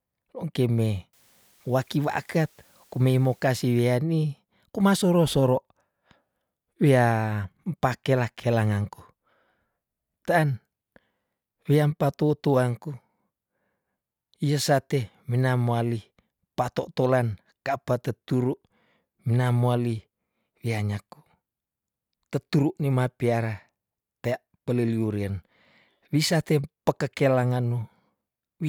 ongkeme waki waakat ku mei mu kasi lia ni kumasorosoro wea mpakelakela ngangku teen wia mpatuwutuwa angku iya sate mina moali patoutolen ka apa teturu mina moali mia nyaku teturu ni mapiara tea peliliurin wisa te mpekekelangano